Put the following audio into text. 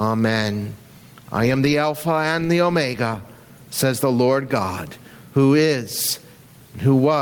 Amen. I am the Alpha and the Omega, says the Lord God, who is, who